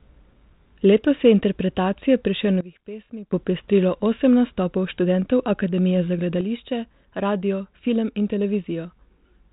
Letos je interpretacije Prešernovih pesmi popestrilo osem nastopov študentov Akademije za gledališče, radio, film in televizijo.